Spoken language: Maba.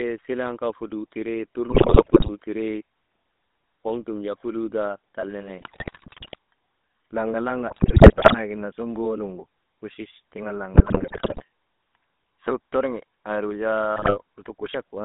silan kaa fuluu tirii, durnu kaa fuluu tirii, waŋ dum jaa fuluudaa tal nenee wi, laŋalaŋa wirnu jaa daŋaayek gin naa suŋoo nuŋu wuchich tiŋ an laŋalaŋa wirnu ti, sut torŋi aa irgu jaa lutok guchak tik